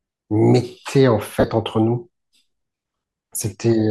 mettait en fait entre nous. C'était euh,